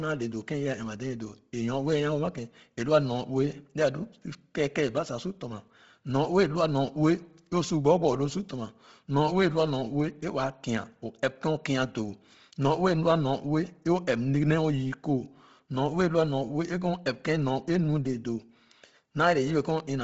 na le doo ken ya wɛɛ ɛm-ma dee doo é nyor-ue ama ken a lua norue é alu kee kee ba sa su tɔn ma norue é lua norue é osu gboe gboe wo su tɔn ma noure é nwa noure é waa kia o ap ken o kia doo norue é lua norue é ɛp gi nee o yii kooh norue é ina manue ken nor le doo naa le ye be ken o ina